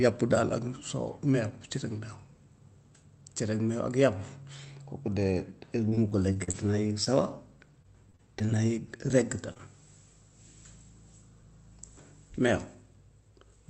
yàpp daal ak lu soow meew cereeg meew, cereeg meew ak yàpp kooku de heure bu ma ko lekkee danaa yëg sawar, danaa yëg regg tam. Meew